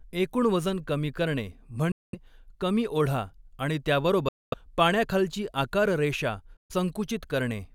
एकूण वजन कमी करणे म्हणजे कमी ओढा आणि त्याबरोबर पाण्याखालची आकाररेषा संकुचित करणे.